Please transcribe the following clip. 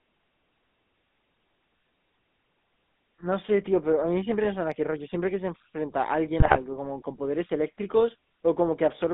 No sé, tío, pero a mí siempre me suena que rollo, siempre que se enfrenta alguien a algo, como con poderes eléctricos o como que absorbe